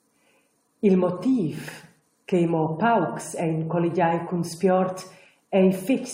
Il motiv che mo paucs ein colligiai cun Spiord ei fetg